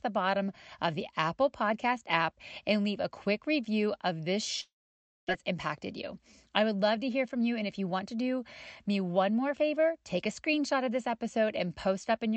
the bottom of the Apple Podcast app and leave a quick review of this show it's impacted you? I would love to hear from you. And if you want to do me one more favor, take a screenshot of this episode and post up in